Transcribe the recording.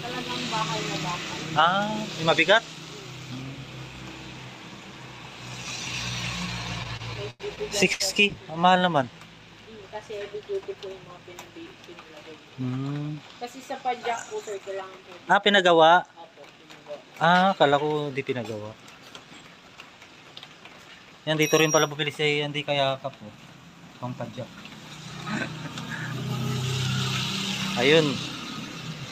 talagang bakal na bakal. Ah, yung mabigat? Hmm. 6K? Ang mahal naman. Hmm, kasi heavy duty po yung mga pinilagay. Mm. Kasi sa padjak po, sir, kailangan Ah, pinagawa? pinagawa. Ah, kala ko di pinagawa. Yan, dito rin pala bumili si hindi kaya kapo. Pang padyak. Ayun.